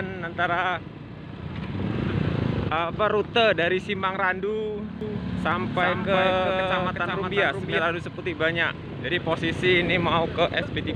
antara apa rute dari Simang Randu sampai ke Kecamatan Rumbia, melalui Seputih banyak. Jadi posisi ini mau ke SP13.